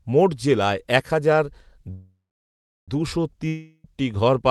মোট জেলায় এক হাজার দুশো তিয়াত্তরটি টি ঘর